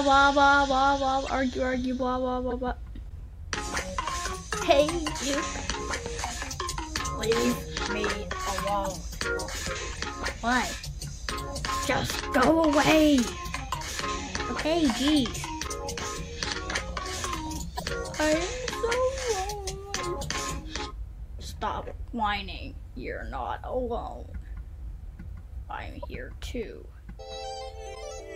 wah, wah, wah, wah, argue, argue, wah, wah, wah, wah. Hey, you. Leave me alone. Why? Just go away. Okay, geez. Are you? whining. You're not alone. I'm here too.